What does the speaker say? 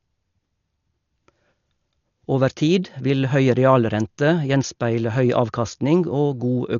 Over tid vil høy realrente gjenspeile høy avkastning og god